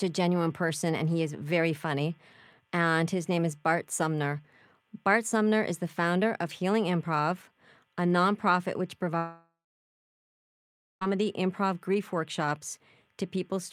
a genuine person and he is very funny. And his name is Bart Sumner. Bart Sumner is the founder of Healing Improv, a nonprofit which provides comedy improv grief workshops to people